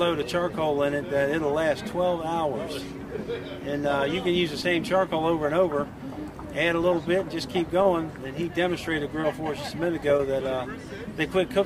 load of charcoal in it, that it'll last 12 hours. And you can use the same charcoal over and over add a little bit and just keep going. And he demonstrated a grill for us just a minute ago that uh, they quit cooking